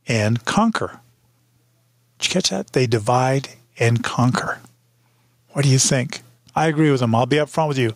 and conquer. Did you catch that? They divide and conquer. What do you think? I agree with them. I'll be up front with you.